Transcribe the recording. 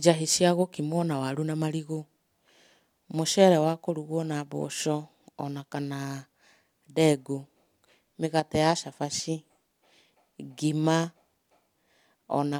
Njahĩ cia gũkimwo na waru na marigũ, mũceere wa kũrugwo na mboco o na kana ndengũ, mĩgate ya cabaci, ngima o na